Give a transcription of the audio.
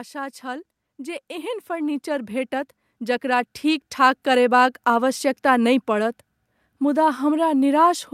आशा छल जे एहन फर्निचर भेटत जकरा ठीक ठाक करयबाक आवश्यकता नहि पड़त मुदा हमरा निराश